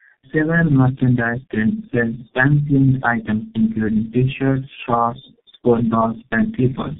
Several merchandise tents sell Spam-themed items including T-shirts, shorts, sport balls, and slippers.